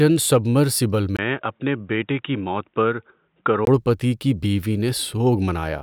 Submersible میں اپنے بیٹے کی موت پر کروڑ پتی کی بیوی نے سوگ منایا۔